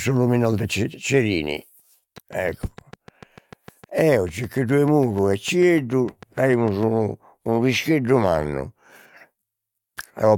sos lominos de ce- cerini ecco, eo Ciccheddu 'emuru e Cieddu aimus unu unu pischeddu mannu, sa